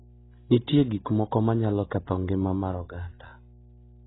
Nitie gik moko ma nyalo ketho ngima mar oganda